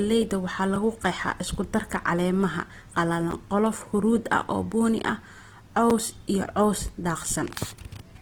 galleyda waxaa lagu qeexaa isku darka caleemaha qallalan, qolof huruud ah oo bunni ah, caws iyo cows-daaqsan."